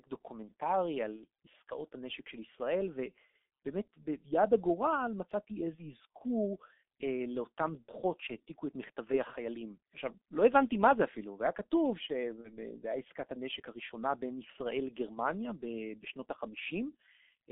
דוקומנטרי על עסקאות הנשק של ישראל, ובאמת ביד הגורל מצאתי איזה אזכור אה, לאותם דוחות שהעתיקו את מכתבי החיילים. עכשיו, לא הבנתי מה זה אפילו, והיה כתוב שזה היה עסקת הנשק הראשונה בין ישראל לגרמניה בשנות החמישים,